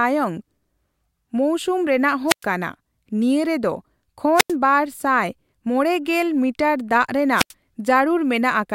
ᱞᱟᱭᱚᱝ ᱢᱳᱣᱥᱩᱢ ᱨᱮᱱᱟᱜ ᱦᱚ ᱠᱟᱱᱟ᱾ ᱱᱤᱭᱟᱹ ᱨᱮᱫᱚ ᱠᱷᱚᱱ ᱵᱟᱨ ᱥᱟᱭ ᱢᱚᱲᱮ ᱜᱮᱞ ᱢᱤᱴᱟᱨ ᱫᱟᱜ ᱨᱮᱱᱟᱜ ᱡᱟᱹᱨᱩᱲ ᱢᱮᱱᱟᱜ